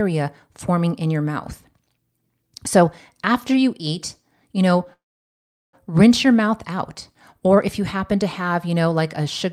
forming in your mouth. So after you eat, you know, rinse your mouth out. Or if you happen to have, you know, like a